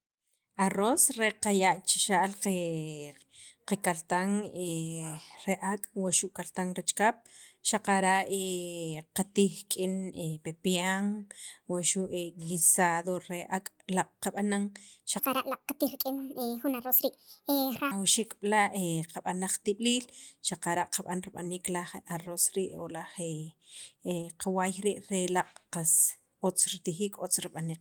Arroz re qaya' chixa'l qe qakaltan re ak' waxu' kaltan re chikap xaqara' qatij rik'in pepian wuxu' guisado re ak' laaq' qab'anan, xaqara' laaq' qatij rik'in jun arroz rii' re rajawxiik b'la' qab'an jun laj qatib'iliil xaqara' qab'an rib'aniik laj arroz rii' o laj qawaay rii', re laaq' qas otz ritijiik otz rib'aniik